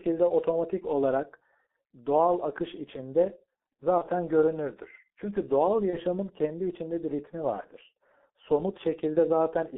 şekilde otomatik olarak doğal akış içinde zaten görünürdür. Çünkü doğal yaşamın kendi içinde bir ritmi vardır. Somut şekilde zaten